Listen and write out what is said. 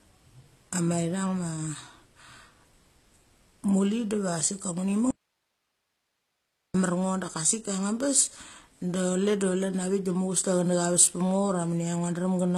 a ma thang ma muli diva sik ka ngu nik me amor ngo. Daka sik a ngbes de chule de chlan a vik de muchaves chenechas pem ngo ura menecha ngia drem chencha